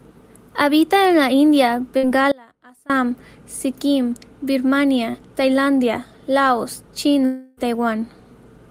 Habita en la India, Bengala, Assam, Sikkim, Birmania, Tailandia, Laos, China Taiwán.